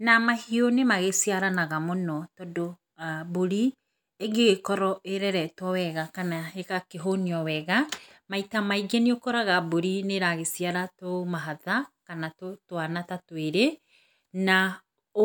na mahiũ nĩ magĩciaranaga mũno, tondũ aah mbũri ĩngĩgĩkorwo ĩreretwo wega, kana ĩgakĩhũnio wega, maita maingĩ nĩũkoraga mbũri nĩ ragĩciara tũmahatha, kana tũ twana ta twĩrĩ, na